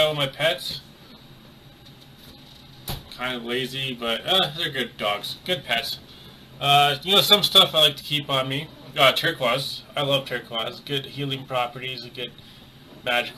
out with my pets kind of lazy, but uh, they're good dogs, good pets. Uh, you know, some stuff I like to keep on me. Uh, turquoise. I love turquoise. Good healing properties, good magical